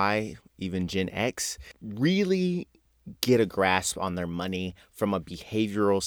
Y, even Gen X, really get a grasp on their money from a behavioral